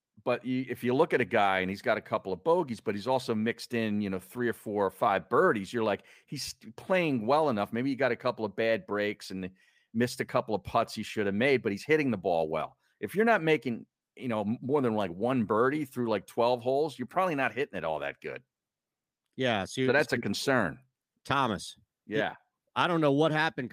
But you, if you look at a guy and he's got a couple of bogeys, but he's also mixed in, you know, three or four or five birdies, you're like, he's playing well enough. Maybe he got a couple of bad breaks and missed a couple of putts he should have made, but he's hitting the ball well. If you're not making, you know, more than like one birdie through like 12 holes, you're probably not hitting it all that good. Yeah. So, so that's a concern. Thomas. Yeah. I don't know what happened